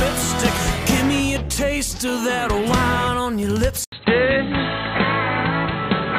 lipstick.